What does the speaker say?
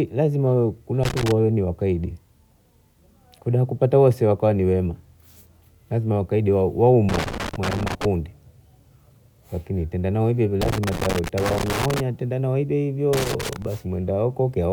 lazima watu wawe ni wakaidi udaha kupata wose wakawa ni wema lazima wawem lazima wakaidi waumo mwaya makundi lakini tenda nao hivyohivyo lazima tawaonyaonya tenda nao hivyohivyo basi mwendaokoke